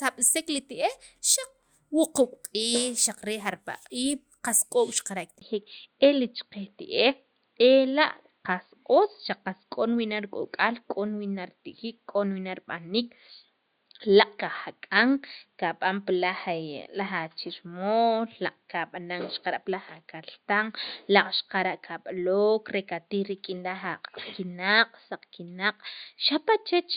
kisab'sek li ti'ej xaq wuquub' q'iij xaq re jarpala' q'iij qas k'ok' xaqara' kitijek e ki cheqe'j ti'ej eka' qa otz xaq k'on wii' nan k'ok'aal k'o wi nan ritijek, k'on wii' nan rib'aniik, laaq' kajaq'an kab'an pi laj achilmool laaqp qab'anan xaqara' pi akaltan, laaq' xaqara' kab'alok re katij rik'in akinaq' saq kinaq' xapa' chech